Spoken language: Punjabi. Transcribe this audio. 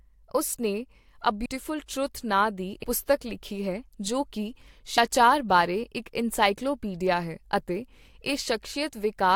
ਉਸ ਨੇ ਏ ਬਿਊਟੀਫੁਲ ਟਰੁੱਥ ਨਾਂ ਦੀ ਪੁਸਤਕ ਲਿਖੀ ਹੈ, ਜੋ ਕਿ ਸ਼ਿਸ਼ਟਾਚਾਰ ਬਾਰੇ ਇੱਕ ਐਨਸਾਈਕਲੋ ਪੀਡੀਆ ਹੈ ਅਤੇ ਇਹ ਸ਼ਖਸੀਅਤ ਵਿਕਾਸ